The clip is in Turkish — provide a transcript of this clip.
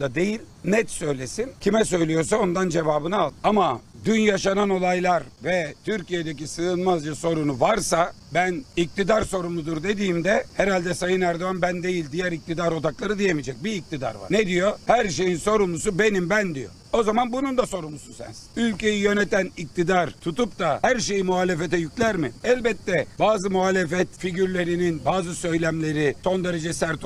değil, net söylesin. Kime söylüyorsa ondan cevabını al. Ama dün yaşanan olaylar ve Türkiye'deki sığınmacı sorunu varsa ben iktidar sorumludur dediğimde herhalde Sayın Erdoğan ben değil diğer iktidar odakları diyemeyecek. Bir iktidar var. Ne diyor? Her şeyin sorumlusu benim ben diyor. O zaman bunun da sorumlusu sensin. Ülkeyi yöneten iktidar tutup da her şeyi muhalefete yükler mi? Elbette bazı muhalefet figürlerinin bazı söylemleri son derece sert